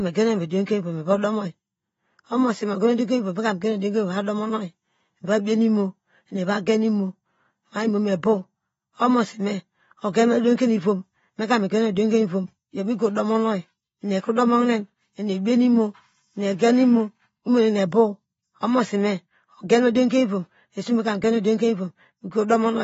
megen oyi medion ke mivom meva domo oyi omosime ogan me diom kene ovom meka megen oyi meva diome ke mu ivom meva domo ovi emeva bienu eme eni evanen imo ma iniome ebow omosi ogen me diom ke nu ivom meka mikro gen oyi inidionke mivom iyi nu migo domo nu oyi eni ekro domo hine eniebie nu imo egen imo imonene ebow omosime isch nu meka migen oyi midow ke nu ivom